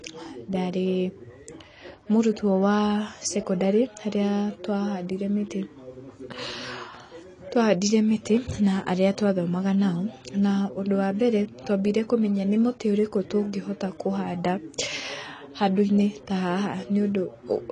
ndarĩ mũrutwo wa cekondarĩ, harĩa twahandire mĩtĩ. Twahandire mĩtĩ na arĩ twathomaga nao, na ũndũ wa mbere twambire kũmenya nĩ mũtĩ ũrĩkũ tũngĩhota kuhanda handũinĩ ta haha nĩ ũndũ,